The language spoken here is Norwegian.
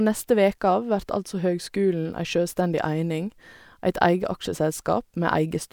neste veke av vert altså høgskulen ei sjølvstendig eining , eit eige aksjeselskap med eige